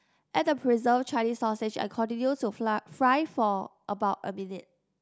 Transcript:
add the preserved Chinese sausage and continue to fly fry for about a minute